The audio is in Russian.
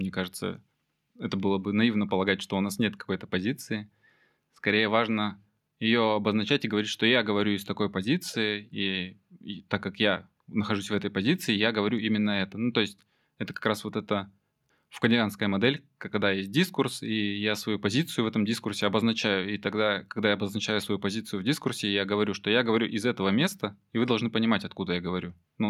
Мне кажется, это было бы наивно полагать, что у нас нет какой-то позиции. Скорее важно ее обозначать и говорить, что я говорю из такой позиции, и, и так как я нахожусь в этой позиции, я говорю именно это. Ну, то есть это как раз вот эта вконерианская модель, когда есть дискурс, и я свою позицию в этом дискурсе обозначаю. И тогда, когда я обозначаю свою позицию в дискурсе, я говорю, что я говорю из этого места, и вы должны понимать, откуда я говорю. Ну,